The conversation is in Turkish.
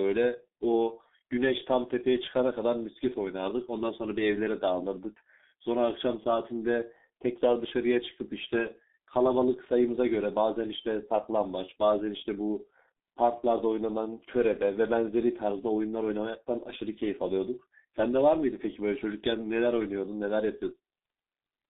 böyle. O güneş tam tepeye çıkana kadar misket oynardık. Ondan sonra bir evlere dağılırdık. Sonra akşam saatinde tekrar dışarıya çıkıp işte kalabalık sayımıza göre bazen işte saklambaç, bazen işte bu parklarda oynanan körebe ve benzeri tarzda oyunlar oynamaktan aşırı keyif alıyorduk. Sende var mıydı peki böyle çocukken neler oynuyordun, neler yapıyordun?